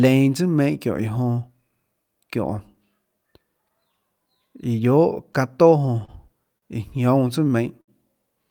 leinå tsùà meinhâ çióhå iã jonã çióhå iã guiohà çanâ toà jonã iã jñóunâ tsùà meinhâ